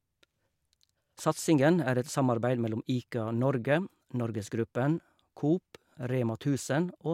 Satsingen er et samarbeid mellom ICA-Norge , NorgesGruppen, Coop , Rema 1000 og